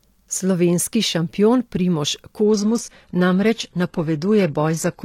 Slovenski šampion Primož Kozmus namreč napoveduje boj za